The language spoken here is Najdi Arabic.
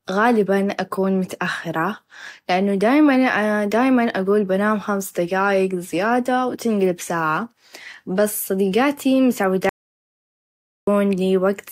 غالبا أكون متأخره لأن دايما أقول بنام خمس دقائق زياده و تنقلب ساعه بس صديقاتي مسودات وحاسبون لي وقت